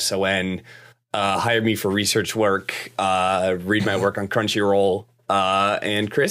O N. Uh, hire me for research work. Uh, read my work on Crunchyroll. Uh, and Chris?